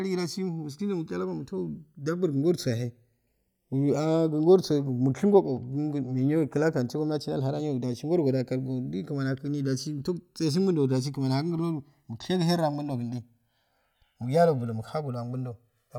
jali jasi un laski soju mu chala go mutowjauburu gursoyahe uru gi gorsomukshingo ko menyo clafiya sun gumnati te jalhajan inshingorojoyahe gal yoki kmani akugunijo jasi nute sasin gunojo jasi kamani ahakun gurnojo mushegi her angundokin eh muyajobulo muhabulo angunjo